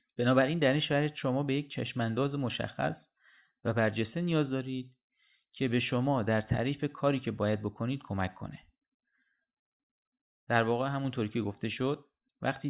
بنابراین در این شرایط شما به یک چشمانداز مشخص و برجسته نیاز دارید که به شما در تعریف کاری که باید بکنید کمک کنه در واقع همونطوری که گفته شد وقتی